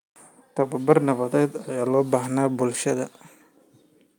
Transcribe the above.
Tababar nabadeed ayaa loo baahnaa bulshada.